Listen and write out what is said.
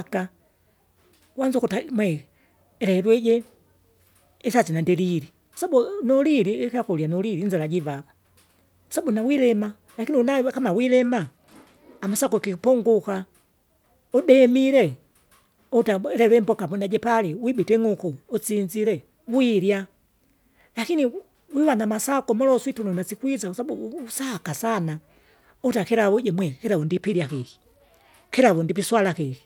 uanze ukutai mwe ilelo iji, isasi nandilili, kwasabu nulili ikyakurya nolili inzira jiva. Sabu nawilima, lakini unaiwe kama wilima amasako kipunguka, udemile, uta uleve imboka munajipali wibite ing'uku, usinzire, wirya, lakini wu wiwa namasako molosu itume me sikwisa kwasabu uvu usaka sana uta kilavu uju mwe, kilau ndipilya kiki, kilau ndipiswalakiki,